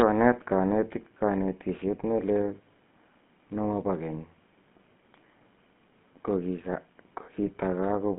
kiakonet kanetik kantishet ne lel no mopo keny, ko kitakakoput